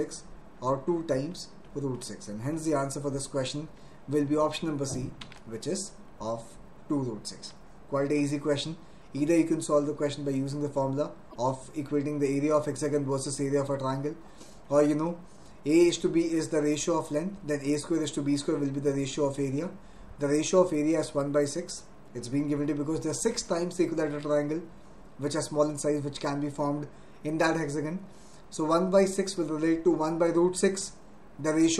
6 or 2 times root 6 and hence the answer for this question will be option number C which is of 2 root 6 quite an easy question. Either you can solve the question by using the formula of equating the area of hexagon versus area of a triangle or you know a is to b is the ratio of length then a square is to b square will be the ratio of area the ratio of area is 1 by 6 it's being given to you because there are 6 times the equilateral triangle which are small in size which can be formed in that hexagon so 1 by 6 will relate to 1 by root 6 the ratio